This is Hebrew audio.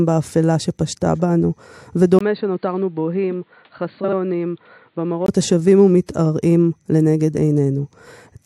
באפלה שפשטה בנו, ודומה שנותרנו בוהים, חסרי אונים, במראות השבים ומתערעים לנגד עינינו.